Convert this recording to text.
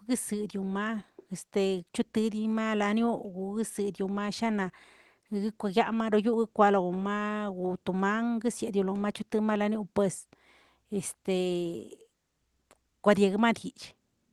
ziꞌdioꞌmaꞌa, este chotidimalaniꞌo gozəsediomashana eguikoyaamaroyo laomaa otomangs yesadiolomache laniu pues este kwadieg magdich.